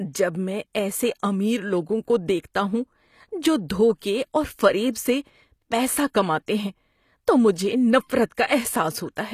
‏جب میں ایسے امیر لوگوں کو دیکھتا ہوں جو دھوکے اور فریب سے پیسہ کماتے ہیں تو مجھے نفرت کا احساس ہوتا ہے۔